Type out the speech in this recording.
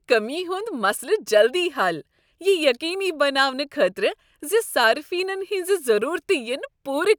کٔمی ہنٛد مسلہٕ جلدی حل، یہ یقینی بناونہٕ خٲطرٕ ز صارفینن ہنٛزٕ ضروٗرتہٕ ین پورٕ